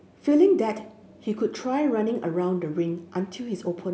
failing that he could try running around the ring until his opponent